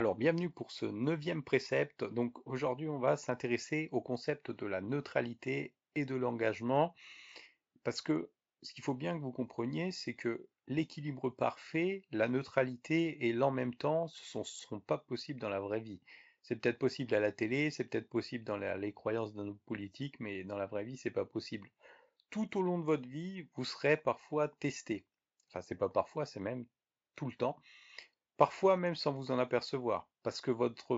Alors bienvenue pour ce neuvième précepte. Donc aujourd'hui on va s'intéresser au concept de la neutralité et de l'engagement. Parce que ce qu'il faut bien que vous compreniez, c'est que l'équilibre parfait, la neutralité et l'en même temps, ce ne sont, pas possibles dans la vraie vie. C'est peut-être possible à la télé, c'est peut-être possible dans les croyances de nos politiques, mais dans la vraie vie, c'est pas possible. Tout au long de votre vie, vous serez parfois testé. Enfin, c'est pas parfois, c'est même tout le temps parfois même sans vous en apercevoir, parce que votre